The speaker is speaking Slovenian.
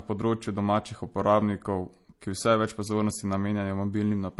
področju domačih uporabnikov, ki vse več pozornosti namenjajo mobilnim